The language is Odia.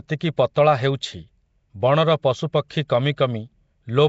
ଯେତିକି ପତଳା ହେଉଛି, ବଣର ପଶୁପକ୍ଷୀ କମି କମି, ଲୋପ୍